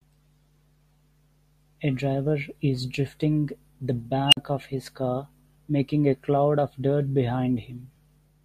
A driver is drifting the back of his car, making a cloud of dirt behind him.